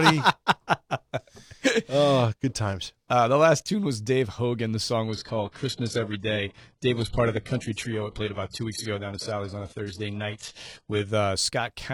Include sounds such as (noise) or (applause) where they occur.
(laughs) oh, good times. Uh, the last tune was Dave Hogan. The song was called Christmas Every Day. Dave was part of the country trio it played about two weeks ago down at Sally's on a Thursday night with uh, Scott